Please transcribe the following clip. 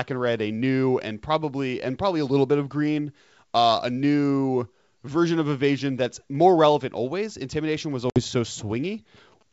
and Red a new and probably and probably a little bit of green, uh, a new version of evasion that's more relevant always. Intimidation was always so swingy,